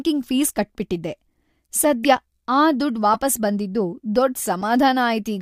Banking fees ಕಟ್ಬಿಟಿದ್ದೆ, ಸದ್ಯ ಆ ದುಡ್ಡ್ ವಾಪಸ್ ಬಂದಿದ್ದು ದೊಡ್ಡ್‌ ಸಮಾಧಾನ ಆಯ್ತ್ ಈಗ.